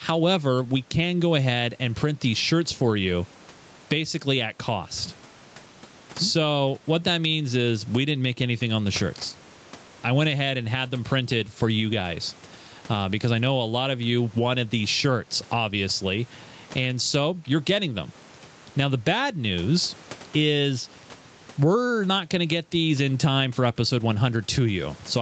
However, we can go ahead and print these shirts for you basically at cost. Hmm. So, what that means is we didn't make anything on the shirts. I went ahead and had them printed for you guys uh, because I know a lot of you wanted these shirts, obviously. And so you're getting them. Now, the bad news is we're not going to get these in time for episode 100 to you. So